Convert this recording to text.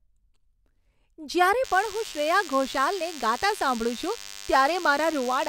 જ્યારે પણ હું શ્રેયા ઘોષાલને ગાતાં સાંભળું છું, ત્યારે મારાં રૂંવાડાં